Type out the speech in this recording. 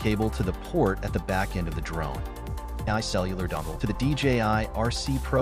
cable to the port at the back end of the drone. DJI cellular dongle to the DJI RC Pro